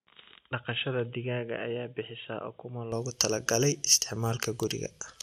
Dhaqashada digaaga ayaa bixisa ukumo loogu talagalay isticmaalka guriga.